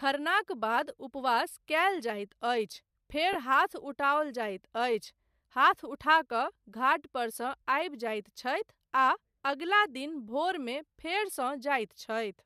खरनाक बाद उपवास कयल जाइत अछि फेर हाथ उठाओल जाइत अछि, हाथ उठा कऽ घाट पर सँ आबि जाइत छथि आ अगिला दिन भोरमे फेरसँ जाइत छथि।